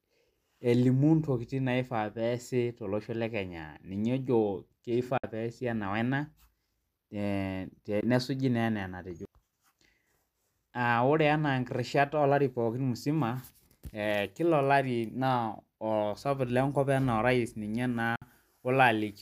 ntokitin naifaa peasi tolosho le kenya ninye ojo keasi ena wena nesuji anaa enetejo ore ana kila olari na osapuk lenkop naa orais ninye naa olo alikio